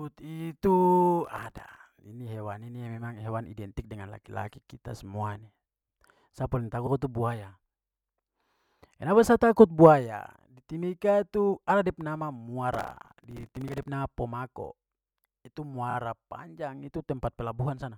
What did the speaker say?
itu ada. Ini hewan ini yang memang hewan identik dengan laki-laki kita semua ini. Sa paling takut tu buaya. Kenapa sa takut buaya, di timika tu ada pu nama muara, di timika da pu nama pomako, itu muara panjang, itu tempat pelabuhan sana.